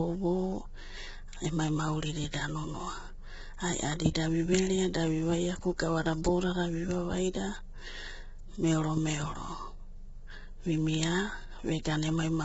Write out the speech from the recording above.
boubou, emai maurida eda nonoai. Aeadi da viverea da vi'vaiakau gavada boudada vi vavaida meoro'meoro. Vimai vegana emai